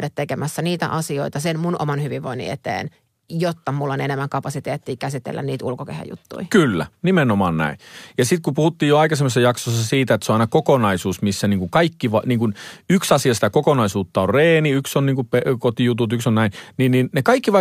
tekemässä niitä asioita sen mun oman hyvinvoinnin eteen, jotta mulla on enemmän kapasiteettia käsitellä niitä ulkokehän juttuja. Kyllä, nimenomaan näin. Ja sitten kun puhuttiin jo aikaisemmassa jaksossa siitä, että se on aina kokonaisuus, missä niinku kaikki, va, niinku, yksi asia sitä kokonaisuutta on reeni, yksi on niinku kotijutut, yksi on näin, niin, niin ne kaikki